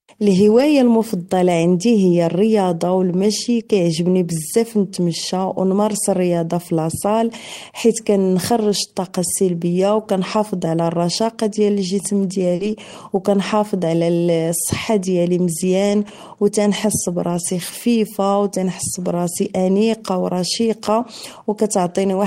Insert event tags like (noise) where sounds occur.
الهواية المفضلة عندي هي الرياضة و المشي كيعجبني بزاف نتمشى و نمارس الرياضة فالاصال حيت كنخرج الطاقة السلبية و كنحتفظ على الرشاقة ديال الجسم ديالي و كنحافظ على (hesitation) الصحة ديالي مزيان و كنحس براسي خفيفة و كنحس براسي انيقة و رشيقة و كتعطيني واحد